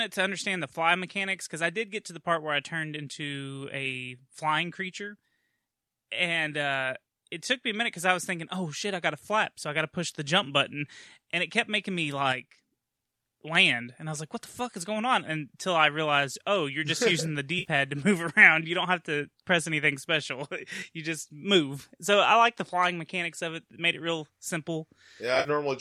to understand the fly mechanics because I did get to the part where I turned into a flying creature, and uh, it took me a minute because I was thinking, "Oh shit, I got to flap," so I got to push the jump button, and it kept making me like land, and I was like, "What the fuck is going on?" Until I realized, "Oh, you're just using the D-pad to move around. You don't have to press anything special. you just move." So I like the flying mechanics of it. it. Made it real simple. Yeah, I normally